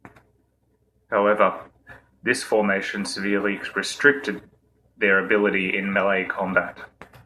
However, this formation severely restricted their ability in melee combat.